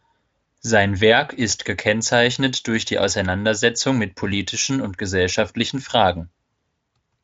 Sein Werk ist gekennzeichnet durch die Auseinandersetzung mit politischen und gesellschaftlichen Fragen.